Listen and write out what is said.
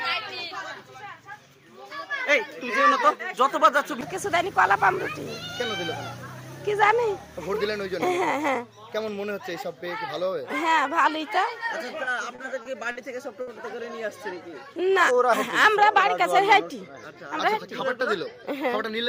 এই তুই যেন তো যতবার যাচ্ছ কিছু দেয়নি কলা পামরটি কেন দিল কি জানি ভোট দিলেন ওই জন্য হ্যাঁ হ্যাঁ কেমন মনে হচ্ছে এই সব পেয়ে ভালো হবে হ্যাঁ ভালোই তো আচ্ছা, আপনারা কি বাড়ি থেকে সব করে নিয়ে আসছেন না আমরা কাছে আমরা আচ্ছা, আচ্ছা, খাবারটা দিল হ্যাঁ। খাবারটা নিলেন